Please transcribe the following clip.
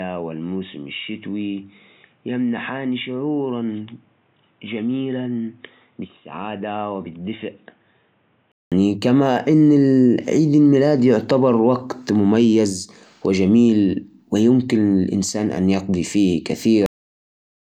مميزة أحب تجمع العائلة حول الإفطار والسحور وتبادل الفطورات والحلويات رمضان يعزز من القيم الإنسانية مثل الكرم والمساعدة يخليني